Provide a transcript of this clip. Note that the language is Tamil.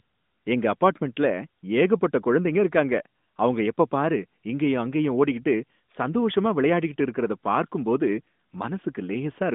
எங்க அப்பார்ட்மெண்ட்ல ஏகப்பட்ட குழந்தைங்க இருக்காங்க. அவங்க எப்பபாரு இங்கேயும் அங்கேயும் ஓடிகிட்டு சந்தோஷமா விளையாடிகிட்டு இருக்கிறத பார்க்கும்போது மனசுக்கு லேசா